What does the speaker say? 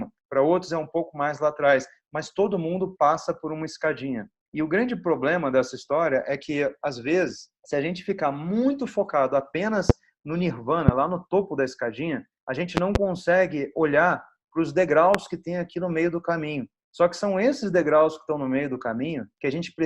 para outros é um pouco mais lá atrás, mas todo mundo passa por uma escadinha. E o grande problema dessa história é que às vezes, se a gente ficar muito focado apenas no nirvana, lá no topo da escadinha, a gente não consegue olhar para os degraus que tem aqui no meio do caminho. Só que são esses degraus que estão no meio do caminho que a gente